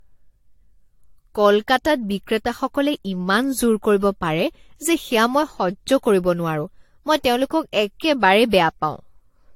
কলকাতাত বিক্ৰেতাসকলে ইমান জোৰ কৰিব পাৰে যে সেয়া মই সহ্য কৰিব নোৱাৰো। মই তেওঁলোকক একেবাৰেই বেয়া পাওঁ।